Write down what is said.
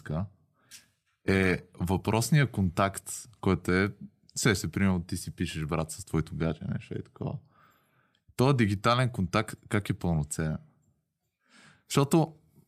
връзка, е въпросния контакт, който е, се се, примерно, ти си пишеш брат с твоето гадже, нещо и такова. То дигитален контакт как е пълноценен? Защото